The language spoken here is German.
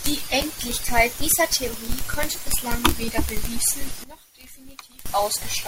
Die Endlichkeit dieser Theorie konnte bislang weder bewiesen noch definitiv ausgeschlossen